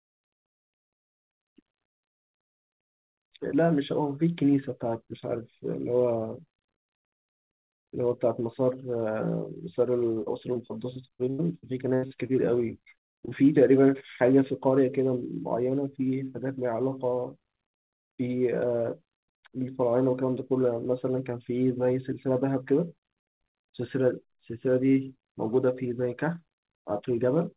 لا مش هو في الكنيسة بتاعت مش عارف اللي هو اللي هو بتاعت مسار آه، مسار الأسرة المقدسة تقريبا ففي كنائس كتير قوي وفي تقريبا حاجة في قرية كده معينة في حاجات ليها علاقة ب- آه، بالفراعنة والكلام ده كله يعني مثلا كان في زي سلسلة ذهب كده السلسلة السلسلة دي موجودة في زي كهف في الجبل